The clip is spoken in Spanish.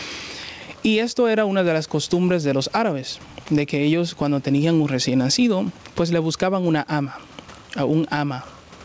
Y esto era una de las costumbres de los árabes, de que ellos cuando tenían un recién nacido, pues le buscaban una ama, a un ama,